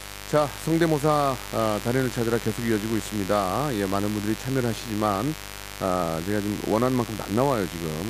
자, 성대모사 아, 달인을 찾아라 계속 이어지고 있습니다. 예, 많은 분들이 참여를 하시지만 아, 제가 지금 원하는 만큼 안 나와요, 지금.